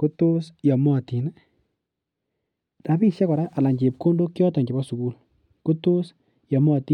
kotos yamatin. Rabisiek kora cheuu chebkondok cheba sugul ko tos